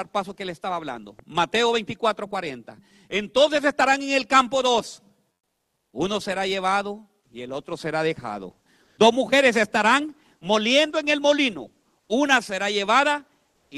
arpazo que le estaba hablando. Mateo 24, 40. Entonces estarán en el campo 2 uno será llevado y el otro será dejado. Dos mujeres estarán moliendo en el molino. Una será llevada y